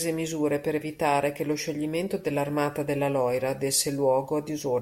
misure per evitare che lo scioglimento dell'Armata della Loira desse luogo a disordini.